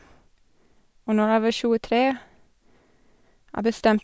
Og når jeg var tjuetre, jeg bestemte